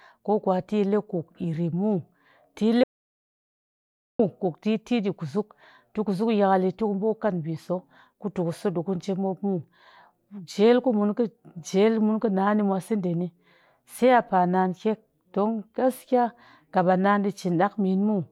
ko kuwa tile kug irim muw tile muw tɨ yi tiiyi kusuk tɨ kusuk yakal ɗii, tɨ ku ɓaaku kat ɓiiso tɨ ku baku so ɗii ku njep muw. njel ku mun njelku mun kɨ na ni mwase ɗeni sai a panaan don gaskiya kat a naan ɗii cin ɗakmin muw